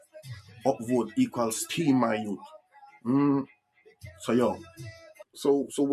upvote equal Steem, my youth. Mm. So yo. So so where